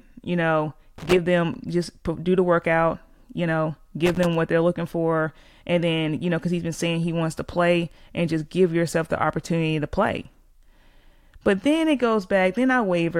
You know, give them just do the workout, you know, give them what they're looking for. And then, you know, because he's been saying he wants to play and just give yourself the opportunity to play. But then it goes back, then I waver